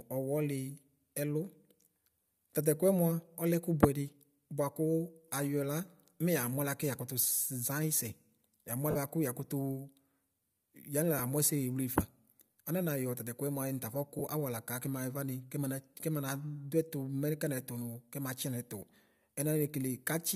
ɔwɔli ɛlʋ tatɛkvɛ mʋa ɔlɛ ɛkʋbʋɛdi bvakʋ ayɔ la mɛ yamʋ alɛ bʋakʋ yakʋtʋʋʒ ʒayi sɛ yamʋ alɛ bvakʋ yakʋtʋ yamiɣla yamʋ ɛsɛ bʋatʋ yewleƒa ananayɔ tɛtɛkʋɛ mva yɛnʋ tafɔku awalata Kɛmays vani kɛmana kɛmana tʋɛtʋ mɛkanɛtu nʋ Kɛmatsi yanɛtʋ ɛnayi nekele katsi